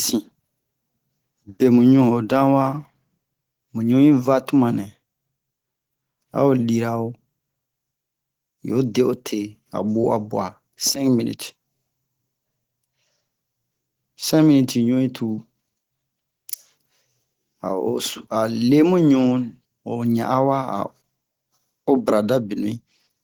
sin be mu ɲu ho dan-wa mu ɲu yi va tuma-nɛ a o lira ho yo de'o te a ɓu'a bua cinq minutes cinq minutes ɲu yi tu'u a o le mu ɲu ho ɲa'a wa a o barada binu'in